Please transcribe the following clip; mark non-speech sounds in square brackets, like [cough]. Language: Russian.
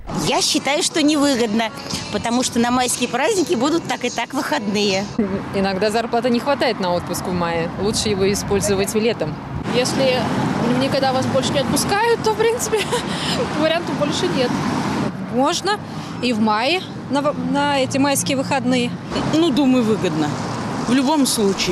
Я считаю, что невыгодно, потому что на майские праздники будут так и так выходные. Иногда зарплата не хватает на отпуск в мае. Лучше его использовать летом. Если никогда вас больше не отпускают, то, в принципе, [laughs] вариантов больше нет. Можно и в мае, на, на эти майские выходные. Ну, думаю, выгодно. В любом случае.